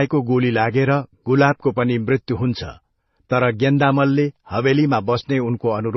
गोली लागेर गुलाबको पनि मृत्यु हुन्छ तर गेन्दामलले हवेलीमा बस्ने उनको